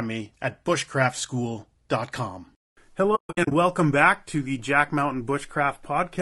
at bushcraftschool.com. Hello, and welcome back to the Jack Mountain Bushcraft